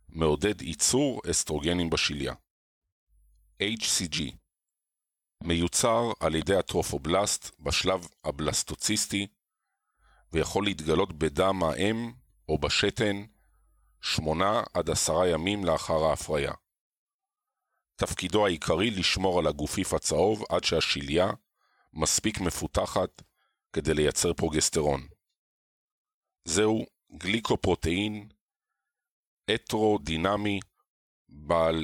מעודד ייצור אסטרוגנים בשליה. HCG מיוצר על ידי הטרופובלסט בשלב הבלסטוציסטי ויכול להתגלות בדם האם או בשתן 8 עד 10 ימים לאחר ההפריה. תפקידו העיקרי לשמור על הגופיף הצהוב עד שהשליה מספיק מפותחת כדי לייצר פרוגסטרון. זהו גליקופרוטאין הטרודינמי בעל